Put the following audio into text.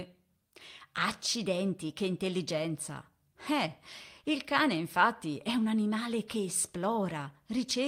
Accidenti, che intelligenza! Eh, il cane infatti è un animale che esplora, ricerca